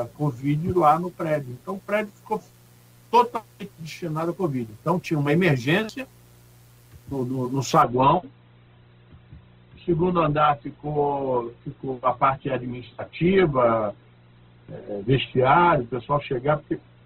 Covid lá no prédio. Então, o prédio ficou totalmente destinado à Covid. Então, tinha uma emergência no, no, no saguão, segundo andar ficou, ficou a parte administrativa, é, vestiário, o pessoal chegar, porque